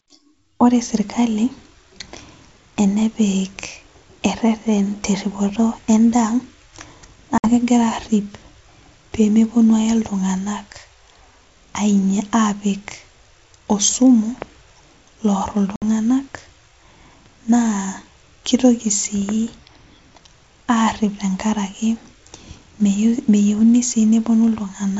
Ore serkali enepik ereren teripoto endaa na kegira apik pemeponu ake ltung'anak apik osumu loaar illtung'anak na kitoki sii aarip tenkaraki meyieuni si neponu ltung'anak